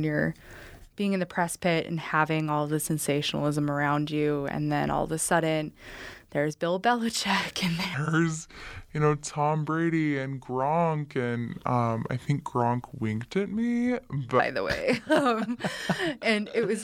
you're being in the press pit and having all the sensationalism around you, and then all of a sudden, there's Bill Belichick and there's you know Tom Brady and Gronk and um, I think Gronk winked at me by the way, um, and it was